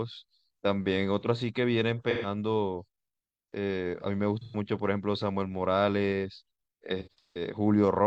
voz. También otro así que vienen pegando. Eh, a mí me gusta mucho, por ejemplo, Samuel Morales, este, Julio